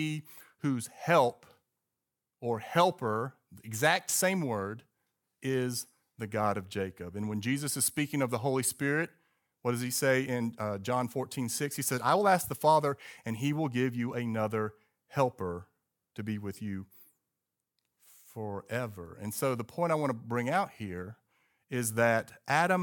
he whose help or helper, exact same word, is the God of Jacob. And when Jesus is speaking of the Holy Spirit, what does he say in uh, John 14, 6? He says, I will ask the Father, and he will give you another helper to be with you forever. And so the point I want to bring out here is that Adam,